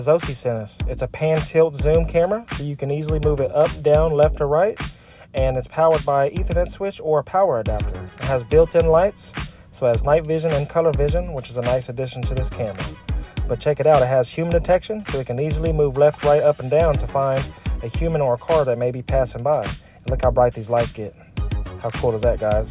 Zosi sent us. It's a pan tilt zoom camera, so you can easily move it up, down, left, or right. And it's powered by ethernet switch or a power adapter. It has built-in lights, so it has night vision and color vision, which is a nice addition to this camera. But check it out, it has human detection, so it can easily move left, right, up, and down to find a human or a car that may be passing by. And look how bright these lights get. How cool is that, guys?